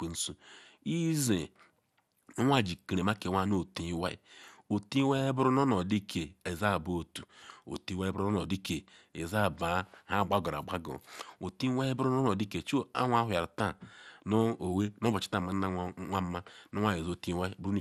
ekwesu. Izin anwa ji iken ma ke anwa ntun iwai, otun iwai buru ke eza buotu otun buru nnodi ke iza ebaa nhe agbagoru agbago otun iwai buru nu onodi ke choi kpa anwa whohiaru taa nu owee nu obuchi taa mana anwa nma nu